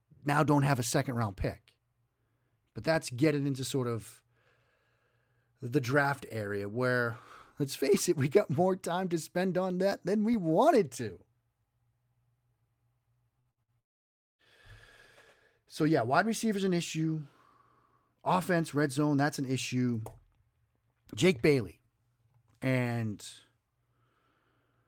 now don't have a second round pick. But that's getting into sort of the draft area where, let's face it, we got more time to spend on that than we wanted to. So, yeah, wide receiver's an issue. Offense, red zone, that's an issue. Jake Bailey. And